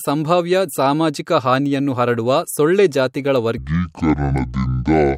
ಸಂಭಾವ್ಯ ಸಾಮಾಜಿಕ ಹಾನಿಯನ್ನು ಹರಡುವ ಸೊಳ್ಳೆ ಜಾತಿಗಳ ವರ್ಗೀಕರಣದಿಂದ